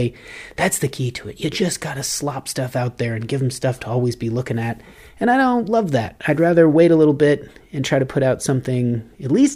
that's the key to it you just gotta slop stuff out there and give them stuff to always be looking at and i don't love that i'd rather wait a little bit and try to put out something at least